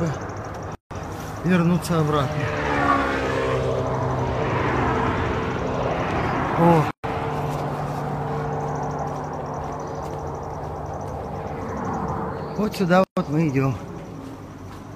вернуться обратно. О. Вот сюда вот мы идем.